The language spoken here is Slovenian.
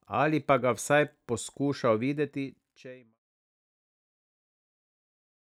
Ali pa ga vsaj poskušal videti, če imajo že dovolj napredne tehnologije za